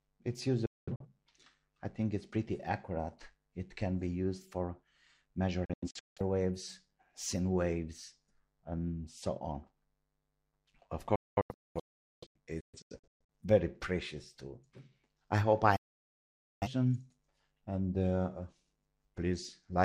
it's usable. I think it's pretty accurate. It can be used for measuring square waves, sine waves, and so on. Of course, for this money, it's a very precious tool. I hope I question. And uh, please